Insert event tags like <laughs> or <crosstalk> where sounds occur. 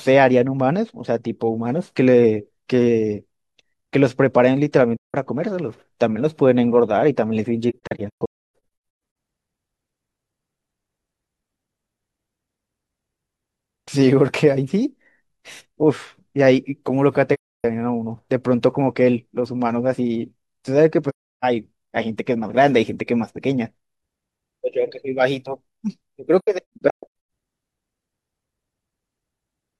sé, harían humanos, o sea, tipo humanos que le, que, que los preparen literalmente para comérselos. También los pueden engordar y también les inyectarían cosas. <laughs> Sí, porque ahí sí, uff, y ahí ¿y cómo lo categorizarían a uno. De pronto como que el- los humanos así, tú sabes que pues hay, hay gente que es más grande, hay gente que es más pequeña. Pues Yo que soy bajito, yo creo que... de-